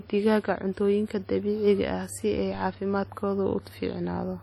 digaagga cuntooyinka dabiiciga ah si ay caafimaadkoodu u fiicnaado.